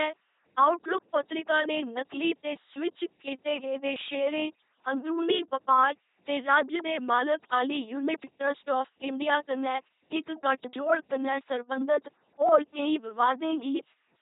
outlook पत्रिका ने नकली ते स्विच कीते गेदे शेयरें, अंदरूनी बपार ते राज्य दे मालक आह्‌ली यूनिट ट्रस्ट आफ इंडिया कन्नै इक गठजोड़ कन्ने सरबंधत होर केई विवादें गी